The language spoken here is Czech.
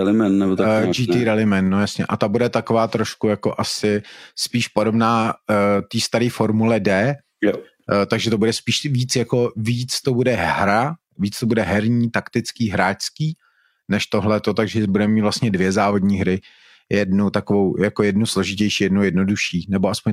Rallyman, nebo tak uh, eh, GT Rallyman, no jasně. A ta bude taková trošku jako asi spíš podobná uh, té staré Formule D, jo. Eh, takže to bude spíš víc jako víc to bude hra, víc to bude herní, taktický, hráčský, než tohle to, takže budeme mít vlastně dvě závodní hry, jednu takovou, jako jednu složitější, jednu jednodušší, nebo aspoň